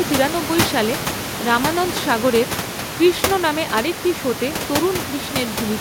তিরানব্বই সালে রামানন্দ সাগরের কৃষ্ণ নামে আরেকটি শোতে তরুণ কৃষ্ণের ভূমিকার